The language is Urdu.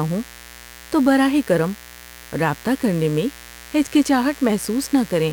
ہوں تو براہ کرم رابطہ کرنے میں ہچکچاہٹ محسوس نہ کریں۔